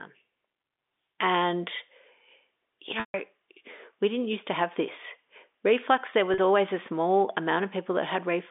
And, you know, we didn't used to have this. Reflux, there was always a small amount of people that had